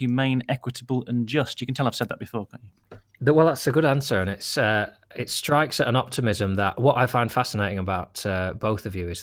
humane, equitable, and just. You can tell I've said that before, can't you? Well, that's a good answer, and it's uh, it strikes at an optimism that what I find fascinating about uh, both of you is